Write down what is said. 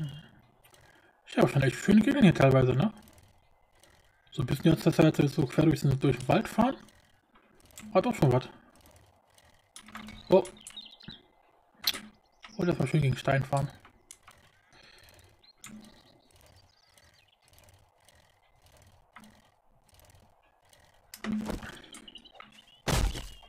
schon echt schöne Gegner hier teilweise, ne? So ein bisschen jetzt, dass wir jetzt so quer durch, durch den Wald fahren. Hat auch schon was. Oh. Und oh, erstmal schön gegen Stein fahren.